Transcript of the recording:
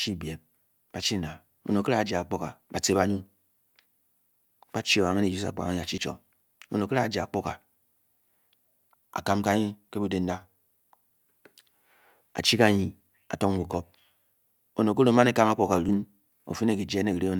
chi biem, ba chi na, oned okîrê aja akpuga baateé ba-nong, ba chi amen ã yes akpuga nnyi a chi-chiom. Oned okîre kam kanyi ké budidam a chi kanyi a tung o bokup oned okîre oman e kam akpuga kirun ofine kiyie ne kireh